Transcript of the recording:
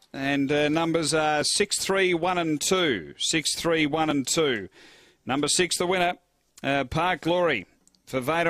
and uh, numbers are 6 3 1 and 2. 6 3 1 and 2. Number 6, the winner, uh, Park Glory for Vadum